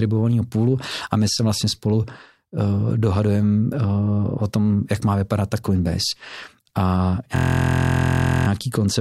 distribuovaného půlu a my se vlastně spolu uh, dohadujeme uh, o tom, jak má vypadat ta Coinbase. A nějaký koncepty